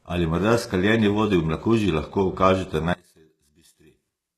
Ali morda skaljeni vodi v mlakuži lahko ukažete, naj se zbistri?